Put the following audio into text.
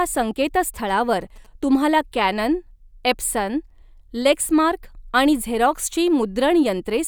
संकेतस्थळावर तुम्हाला Canon, Epson, Lexmark आणि झेरॉक्सची मुद्रणयंत्रे